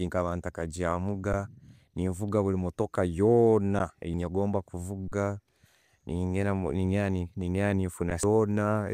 kyekaba ntakagyagamuga, nenvuga buli mootoka yoona engyetuha nenegomba kuvuga, nengenda nefuna zona